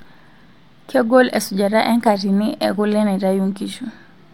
Kegol esujata enkatini ekule naitayu nkishu.